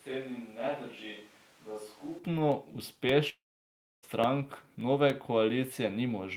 oceni ne drži, da skupno uspešno strank nove koalicije ni možno.